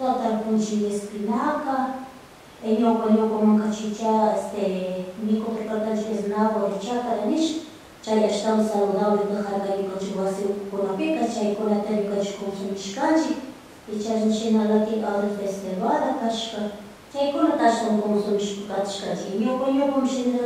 tarpunchik espinaca. Ñawpa, pawpanka chicha este mikudor karkanchi es nabo de chakra, nishkata, chay ashtawan saludable kajarka, ñukanchik wasi ukukunapika, chaykunata ñukanchi consumishkanchik y chashnashinalatik, arroz de cebada kashka, chaykunata ashtawanka kunsumishpa, katishkanchik y ñawpa, ñawpa shinallatik,